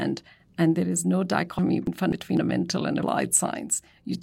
And there is no dichotomy between fundamental and applied science. You